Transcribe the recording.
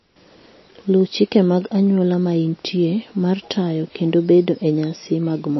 Luw chike mag anyuola ma intie mar tayo kendo bedo e nyasi mag